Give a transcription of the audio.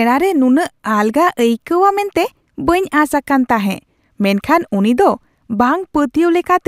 ᱥᱮᱸᱲᱟ ᱨᱮ ᱱᱩᱱᱟᱹᱜ ᱟᱞᱜᱟ ᱟᱹᱭᱠᱟᱹᱣᱟᱹ ᱢᱮᱱᱛᱮ ᱵᱟᱹᱧ ᱟᱸᱥ ᱟᱠᱟᱱ ᱛᱟᱦᱮᱸᱜ, ᱢᱮᱱᱠᱷᱟᱱ ᱩᱱᱤ ᱫᱚ ᱵᱟᱝᱼᱯᱟᱹᱛᱭᱟᱹᱣ ᱞᱮᱠᱟᱛᱮ